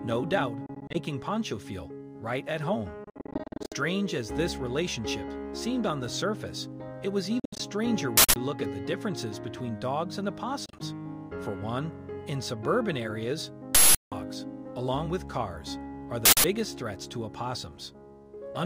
no doubt making Pancho feel right at home. Strange as this relationship seemed on the surface, it was even stranger when you look at the differences between dogs and opossums. For one, in suburban areas, dogs, along with cars, are the biggest threats to opossums.